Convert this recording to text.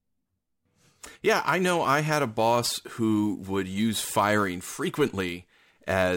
Yeah, I know I had a boss who would use firing frequently as